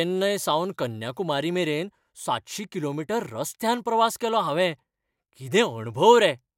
चेन्नय सावन कन्याकुमारी मेरेन सातशी किलोमीटर रस्त्यान प्रवास केलो हांवें. कितें अणभव रे,